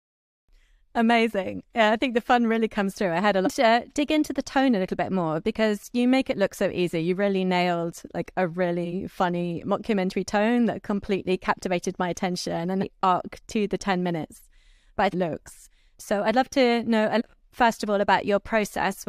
Amazing. Yeah, I think the fun really comes through. I had a lot wanted to dig into the tone a little bit more because you make it look so easy. You really nailed like a really funny mockumentary tone that completely captivated my attention and arc to the 10 minutes. But I looks. So I'd love to know a first of all, about your process